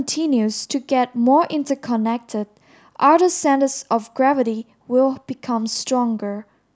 continues to get more interconnected other centres of gravity will become stronger